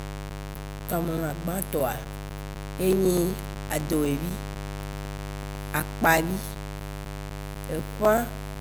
Tomélã gbãtɔa yé nyi adowèvi, akpavi, éƒã,